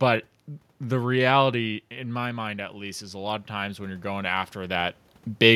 But the reality, in my mind at least, is a lot of times when you're going after that big